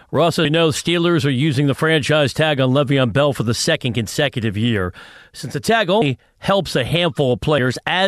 Ross, as you know, Steelers are using the franchise tag on Le'Veon Bell for the second consecutive year. Since the tag only helps a handful of players, as